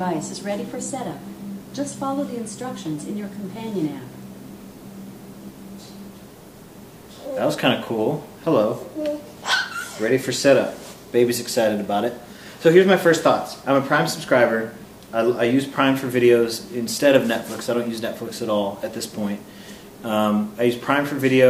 device is ready for setup. Just follow the instructions in your companion app. That was kind of cool. Hello. Ready for setup. Baby's excited about it. So here's my first thoughts. I'm a Prime subscriber. I, I use Prime for videos instead of Netflix. I don't use Netflix at all at this point. Um, I use Prime for